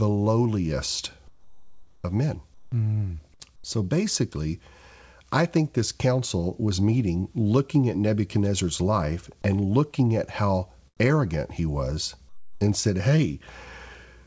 the lowliest of men. Mm. So basically, I think this council was meeting looking at Nebuchadnezzar's life and looking at how arrogant he was and said, Hey,